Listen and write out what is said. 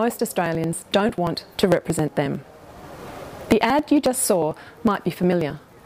most Australians don't want to represent them. The ad you just saw might be familiar.